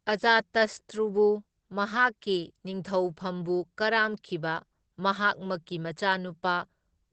ꯑꯖꯥꯇꯁꯇ꯭ꯔꯨꯕꯨ ꯃꯍꯥꯛꯀꯤ ꯅꯤꯡꯊꯧꯐꯝꯕꯨ ꯀꯔꯥꯝꯈꯤꯕ ꯃꯍꯥꯛꯃꯛꯀꯤ ꯃꯆꯥꯅꯨꯄꯥ